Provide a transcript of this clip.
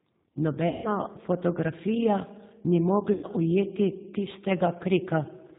Nobena fotografija ni mogla ujeti tistega krika ...